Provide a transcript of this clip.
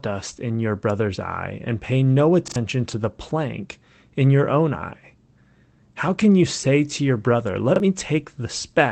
in your brother's eye and pay no attention to the plank in your own eye? How can you say to your brother, Let me take the speck